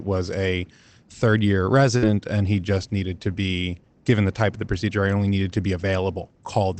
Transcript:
was a third year resident and he just needed to be given the type of the procedure I only needed to be available called